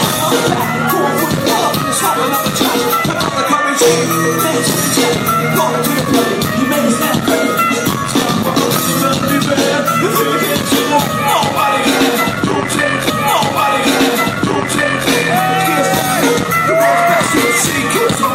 have my back. Going for the club, just hopping up the trash. Come out the courage, dance,